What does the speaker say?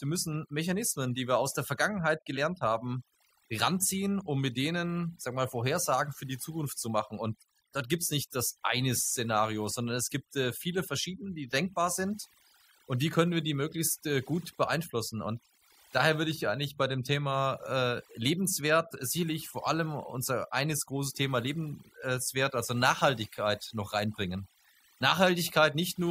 wir müssen Mechanismen, die wir aus der Vergangenheit gelernt haben, ranziehen, um mit denen, sag mal, Vorhersagen für die Zukunft zu machen. Und dort gibt's nicht das eine Szenario, sondern es gibt äh, viele verschiedene, die denkbar sind. Und wie können wir die möglichst äh, gut beeinflussen? Und Daher würde ich eigentlich bei dem Thema äh, lebenswert sicherlich vor allem unser eines großes Thema lebenswert, also Nachhaltigkeit noch reinbringen. Nachhaltigkeit nicht